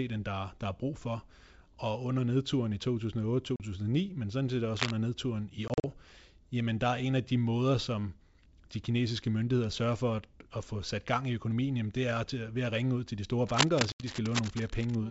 end der, der er brug for. Og under nedturen i 2008-2009, men sådan set også under nedturen i år, jamen der er en af de måder, som de kinesiske myndigheder sørger for, at at få sat gang i økonomien, jamen det er ved at ringe ud til de store banker og sige, de skal låne nogle flere penge ud